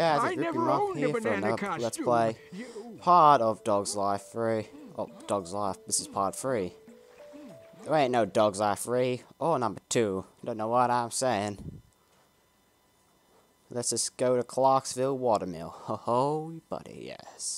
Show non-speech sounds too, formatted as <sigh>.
guys, it's Rippy Rock here for another costume. Let's Play part of Dog's Life 3. Oh, Dog's Life. This is part 3. There ain't no Dog's Life 3 or number 2. Don't know what I'm saying. Let's just go to Clarksville Watermill. <laughs> Ho ho, buddy, yes.